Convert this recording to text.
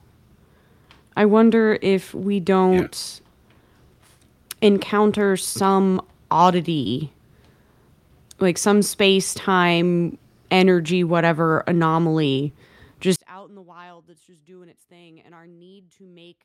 I wonder if we don't yeah. encounter some oddity like some space-time energy whatever anomaly just out in the wild that's just doing its thing and our need to make